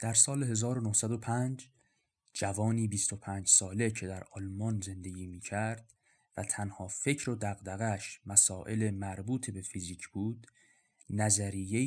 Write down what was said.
در سال 1905 جوانی 25 ساله که در آلمان زندگی می کرد و تنها فکر و دقدقش مسائل مربوط به فیزیک بود نظریه